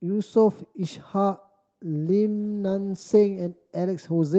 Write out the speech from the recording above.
Yusof Ishak Lim Nang Seng and Alex Josey